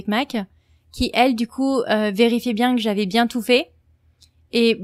Mac, qui elle, du coup, euh, vérifiait bien que j'avais bien tout fait. Et